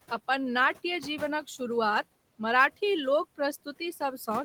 अपन नाट्य जीवनक शुरुआत मराठी लोक प्रस्तुतिसभसँ